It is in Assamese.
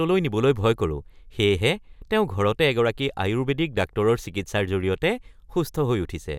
নিবলৈ ভয় কৰোঁ, সেয়েহে তেওঁ ঘৰতে এগৰাকী আয়ুৰ্বেদিক ডাক্তৰৰ চিকিৎসাৰ জৰিয়তে সুস্থ হৈ উঠিছে।